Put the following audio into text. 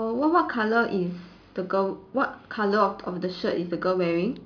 err what what colour is the girl what colour of of the shirt is the girl wearing